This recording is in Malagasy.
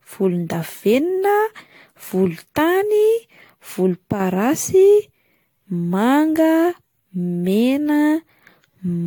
volondavenona, volontany, volomparasy, manga, mena,